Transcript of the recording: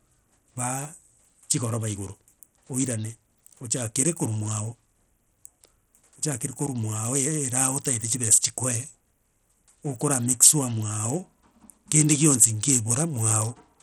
ba chigoroba igoro, oirane, ochakere korwa mwao e- eraha otaete chipesa chikoe. Okora make sure mwao kende gionsi nkebora mwago